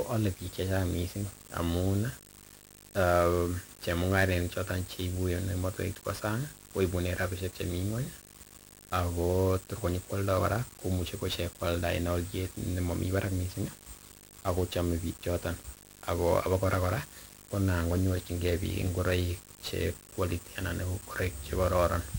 ale biik che chang kot mising amun ii chemung'arainik choton ch eiu en emotinwek chbeo sang koibunen rabishek che mi ng'weny ago tor konyikwoldo kora komuche ichek koaldaen olyet nemomi barak mising ago chome biik choton ago abakora kora konan konyorchinge biik ngoroik che quality anan ingoroik che kororon